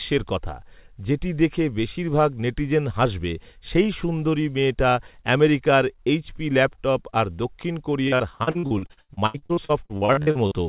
দৃশ্যের কথা, যেটি দেখে বেশীরভাগ নেটিজেন হাসবে, সেই সুন্দরী মেয়েটা আমেরিকার এইচপি ল্যাপটপ আর দক্ষিণ কোরিয়ার হানগুল ,মাইক্রোসফ্ট ওয়ার্ডের মত,